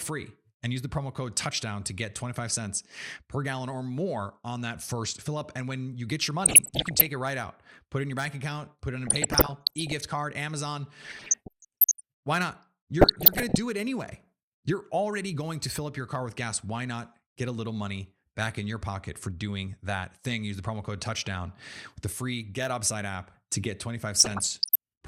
free and use the promo code touchdown to get 25 cents per gallon or more on that first fill up. And when you get your money, you can take it right out, put it in your bank account, put it in PayPal, e-gift card, Amazon. Why not? You're, you're going to do it anyway. You're already going to fill up your car with gas. Why not get a little money back in your pocket for doing that thing. Use the promo code touchdown with the free Get Upside app to get 25 cents